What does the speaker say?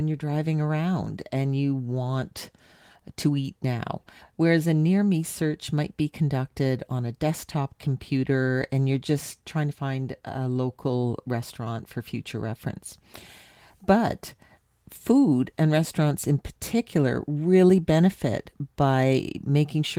you're driving around and you want to eat now. Whereas a near me search might be conducted on a desktop computer and you're just trying to find a local restaurant for future reference. But food and restaurants in particular really benefit by making sure